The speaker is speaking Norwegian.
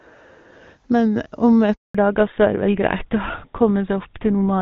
Men om et dager så er det vel greit å komme seg opp til normal